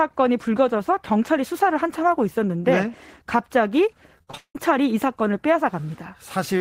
사건이 불거져서 경찰이 수사를 한참 하고 있었는데 네. 갑자기 검찰이 이 사건을 빼앗아 갑니다. 사실